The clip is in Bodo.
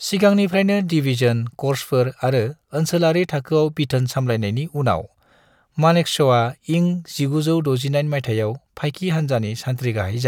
सिगांनिफ्रायनो डिवीजन, कर्प्सफोर आरो ओनसोलारि थाखोआव बिथोन सामलायनायनि उनाव, मानेकश'आ इं1969 माइथायाव फाइकि हान्जानि सानथ्रि गाहाय